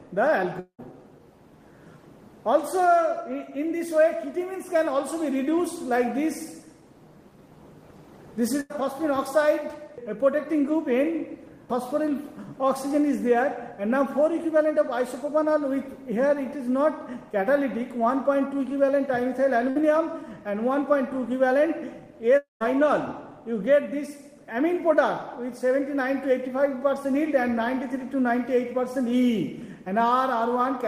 the alcohol. Also in this way ketimines can also be reduced like this. This is the phosphine oxide a protecting group in phosphoryl oxygen is there and now 4 equivalent of isopropanol with here it is not catalytic 1.2 equivalent dimethyl aluminum and 1.2 equivalent S binol. You get this amine product with 79 to 85 percent yield and 93 to 98 percent E and R R1 can be